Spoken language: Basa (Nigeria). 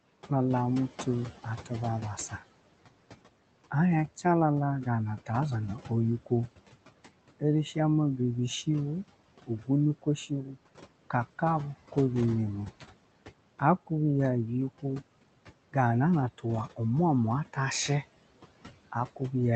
nalamutu basa ɛhien jalala gana a zhana ɛyikwa yeri shema bishi, gunigwo shibu kakabu, kwa bino bi, akuwa yeu biyikwo gana nana ti umwamwa ata shi a kuba yeu